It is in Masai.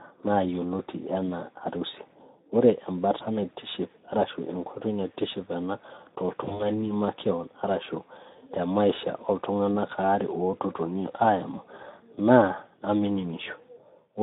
nayioloti anaa harusi ore embata naitiship arashu ena enkoitoi naitiship ena toltungani makeon arashu te maisha oltunganak aare oinotote airo naa